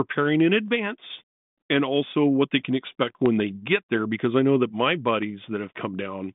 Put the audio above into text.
preparing in advance and also what they can expect when they get there. Because I know that my buddies that have come down,